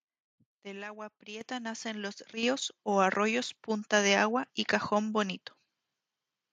Del Agua Prieta nacen los ríos o arroyos Punta de Agua y Cajón Bonito.